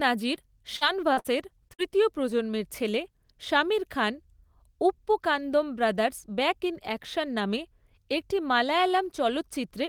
নাজির শানভাসের তৃতীয় প্রজন্মের ছেলে Shamir Khan, Uppukandam brothers back in action নামে একটি মালায়ালাম চলচ্চিত্রে